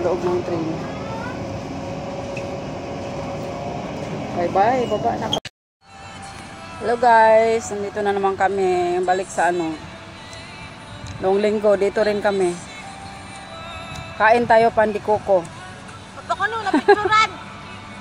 loob ng train. Bye-bye. Baba na ka. Hello guys. Nandito na naman kami. Balik sa ano. Noong linggo, dito rin kami. Kain tayo pandikoko. Papa ko nung napicturan.